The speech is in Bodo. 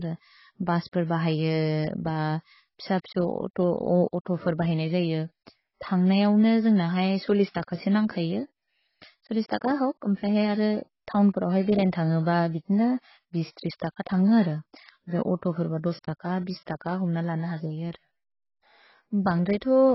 भस्पेर् ब है, ब प्सप्सु औतोफेर् बहिने जेय। थन्ग्ने यव्ने जिन्ग्न है सोलि स्तक सिनन्ग् खैय। सोलि स्तक हव्क्। कम्पे है अर थन्ग्ब होइ बिरेन् थन्ग्ब बित्न। बीस-तीस स्तक थन्ग्न्गर। भ्रे औतोफेर् ब दस स्तक, बीस स्तक हुम्न लन हजेयर्। भन्ग्द्रैतो